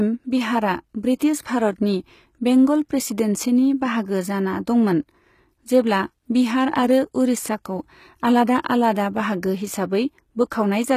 बिहारआ British भारतनि बेंगल प्रेसीडेन्सीनि बाहागो जाना दंमोन, जेब्ला बिहार आरो उड़ीसाखौ आलादा आलादा बाहागो हिसाबै बोखावनाय